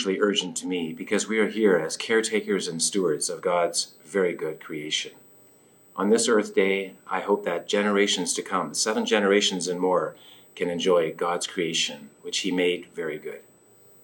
urgent to me because we are here as caretakers and stewards of God's very good creation. On this Earth Day, I hope that generations to come, seven generations and more, can enjoy God's creation, which He made very good.